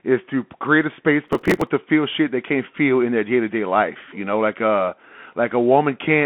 is to create a space for people to feel shit they can't feel in their day to day life. You know, like a uh, like a woman can't